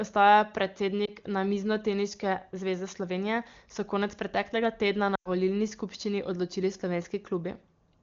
ostaja predsednik Namiznoteniške zveze Slovenije, so konec preteklega tedna volilni skupščini odločili slovenski klubi.